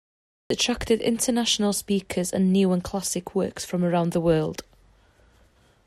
attracted international speakers and new and classic works from around the world.